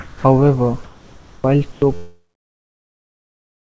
However, while Chopin